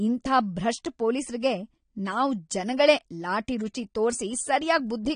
ಇಂಥ ಭ್ರಷ್ಟ ಪೊಲೀಸ್ರಿಗೆ ನಾವ್‌ ಜನಗಳೇ ಲಾಠಿ ರುಚಿ ತೋರ್ಸಿ ಸರ್ಯಾಗ್ ಬುದ್ಧಿ‌